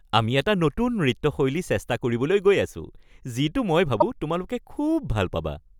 আমি এটা নতুন নৃত্য শৈলী চেষ্টা কৰিবলৈ গৈ আছো যিটো মই ভাবো তোমালোকে খুউব ভাল পাবা।